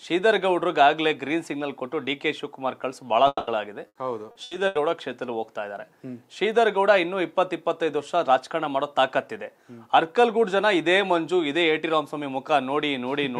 ಶ್ರೀಧರ್ ಗೌಡ್ರಿಗಾಗಲೇ green signal ಕೊಟ್ಟು D K Shivakumar ಕಳ್ಸಿ ಬಹಳ ತಿಂಗಳಾಗಿದೆ ಶ್ರೀಧರ್ ಗೌಡ ಕ್ಷೇತ್ರ ಹೋಗ್ತಾ ಇದ್ದಾರೆ ಶ್ರೀಧರ್ ಗೌಡ ಇನ್ನೂ ಇಪ್ಪತ್ ಇಪ್ಪತ್ತೈದು ವರ್ಷ ರಾಜಕಾರಣ ಮಾಡೋ ತಾಕತ್ತಿದೆ ಅರ್ಕಲ್ಗೂಡ್ ಜನ ಇದೇ ಮಂಜು ಇದೇ ಎ ಟಿ ರಾಮಸ್ವಾಮಿ ಮುಖ ನೋಡಿ ನೋಡಿ